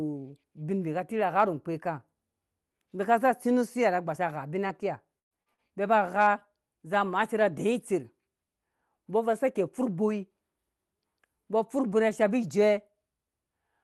ubin mbi ka ubin mbi ka tirha sha runkpeka mbi ka zi tsi na sihana gbasha gha abina kiha mbi ghazi maacɛ mbi adɛɛ itser mbɔ fu sake furh uboi mbɔ furh boi na shapi ijue